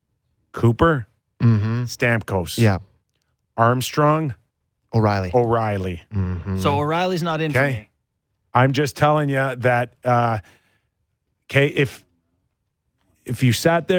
Cooper, mm-hmm. Stamkos, yeah, Armstrong, O'Reilly, O'Reilly. Mm-hmm. So O'Reilly's not in. Okay. I'm just telling you that. Uh, okay, if if you sat there